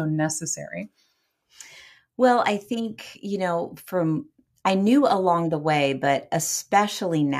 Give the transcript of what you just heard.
necessary well i think you know from I knew along the way, but especially